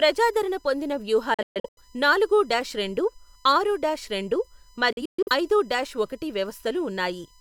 ప్రజాదరణ పొందిన వ్యూహాలలో నాలుగు డాష్ రెండు, ఆరు డాష్ రెండు, మరియు ఐదు డాష్ ఒకటి వ్యవస్థలు ఉన్నాయి.